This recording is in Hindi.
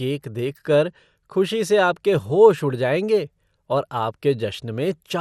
केक देखकर खुशी से आपके होश उड़ जाएंगे और आपके जश्न में